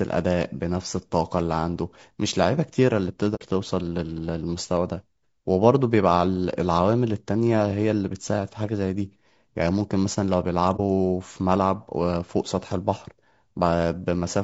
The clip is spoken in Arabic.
الاداء بنفس الطاقة اللي عنده مش لعيبة كتيرة اللي بتقدر توصل لل- للمستوى ده وبرضه بيبقى ال- العوامل التانية هي اللي بتساعد في حاجة زي دي يعني ممكن مثلا لو بيلعبوا في ملعب و- فوق سطح البحر ب- بمسافة